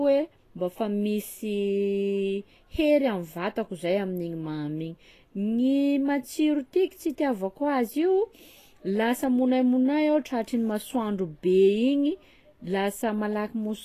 hoe mba fa misy hery amy vatako zay amin'igny mamy igny; gny matsiro tiky tsy itiavakao azy io lasa monaimonay aho tratry ny masoandro be igny, lasa malaky